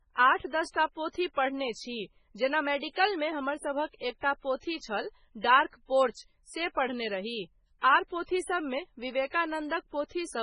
आठ दस टा पोथी पढ़ने छी जेना मेडिकलमे हमरसभक एकटा पोथी छल, डार्क पोर्च, से पढ़ने रही, आर पोथीसबमे विवेकानन्दक पोथीसब